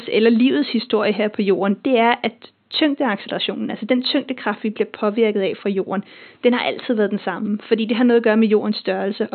eller livets historie her på jorden, det er, at tyngdeaccelerationen, altså den tyngdekraft, vi bliver påvirket af fra jorden, den har altid været den samme, fordi det har noget at gøre med jordens størrelse,